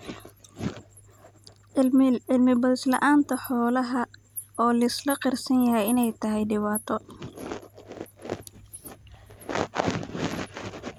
Cilmi baadhis la�aanta xoolaha oo la isla qirsan yahay in ay tahay dhibaato.